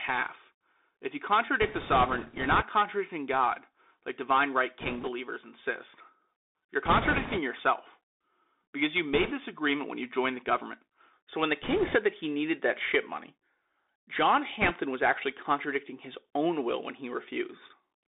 behalf if you contradict the sovereign, you're not contradicting God, like divine right king believers insist. You're contradicting yourself, because you made this agreement when you joined the government. So when the king said that he needed that ship money, John Hampden was actually contradicting his own will when he refused.